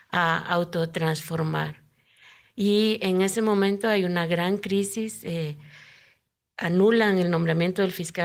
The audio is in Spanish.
a autotransformar. Y en ese momento hay una gran crisis. Eh, anulan el nombramiento del fiscal